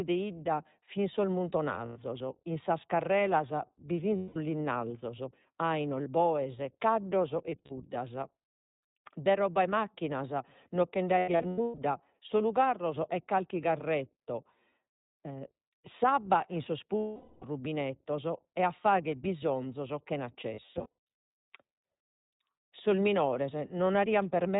de 'idda fin sos muntonarzos, in sas carreras bi fin linnarzos ainos, boes, caddos e puddas. De roba de macchinas, nocche nd'aiat nudda solu carros e calchi carretto s'abba in sos rubinettos, e a fagher bisonzos chena cesso. Sos minores non